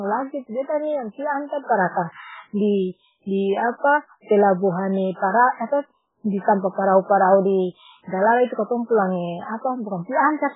laki tu beta ni yang pi antar par akang di di pelabuhan di tampa parao-parao di galala itu katong pulang bukang pi antar